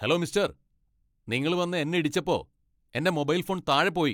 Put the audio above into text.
hello mister, നിങ്ങൾ വന്ന് എന്നെ ഇടിച്ചപ്പോ എന്റെ മൊബൈൽ ഫോൺ താഴെ പോയി